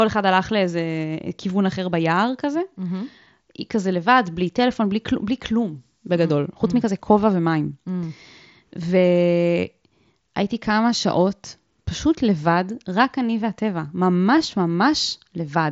אחד הלך לאיזה כיוון אחר ביער כזה. Mm-hmm. כזה לבד, בלי טלפון, בלי, כל, בלי כלום, בגדול, mm-hmm. חוץ מכזה כובע ומים. Mm-hmm. והייתי כמה שעות פשוט לבד, רק אני והטבע, ממש ממש לבד.